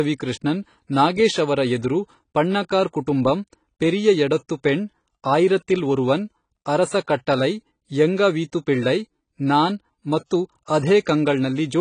ಕೃಷ್ಣನ್ ನಾಗೇಶ್ ಅವರ ಎದುರು ಪಣ್ಣಕಾರ್ ಕುಟುಂಬಮ್, ಪೆರಿಯ ಎಡತ್ತು ಪೆಣ್, ಆಯಿರತಿಲ್ ಒರುವನ್, ಅರಸ ಕಟ್ಟಲೈ, ಎಂಗಾ ವೀತು ಪಿಳ್ಳೈ, ನಾನ್ ಮತ್ತು ಅಧೇ ಕಂಗಳ್ನಲ್ಲಿ